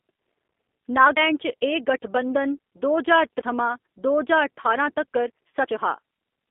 नागालैंड च एह्‌‌ गंढ बंधन दो ज्हार थमां दो ज्हार ठारां तक्कर सत्ता च हा।